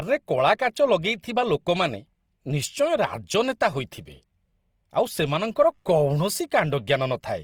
କଳା କାଚ ଲଗେଇଥିବା ଲୋକମାନେ ନିଶ୍ଚୟ ରାଜନେତା ହୋଇଥିବେ ଆଉ ସେମାନଙ୍କର କୌଣସି କାଣ୍ଡଜ୍ଞାନ ନଥାଏ।